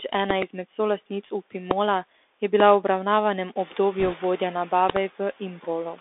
ena izmed solastnic Upimola, je bila v obravnavanem obdobju vodja nabave v Impolu.